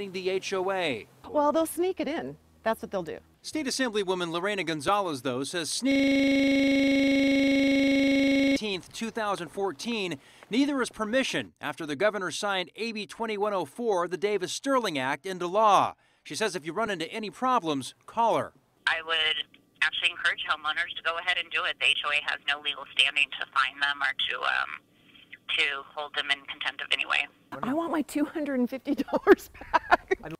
the HOA. Well, they'll sneak it in. That's what they'll do. State Assemblywoman Lorena Gonzalez, though, says sneaking 18, 2014, neither is permission after the governor signed AB 2104, the Davis Stirling Act, into law. She says if you run into any problems, call her. I would actually encourage homeowners to go ahead and do it. The HOA has no legal standing to fine them or to um, to hold them in contempt of any way. I want my $250 back.